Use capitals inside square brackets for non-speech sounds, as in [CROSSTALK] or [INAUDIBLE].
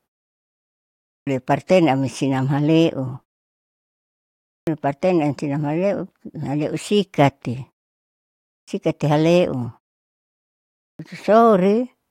loiparten amoi sinam haleu [HESITATION] loi parten am sinam haleu haleu sikati usikati haleu [HESITATION] lutu souri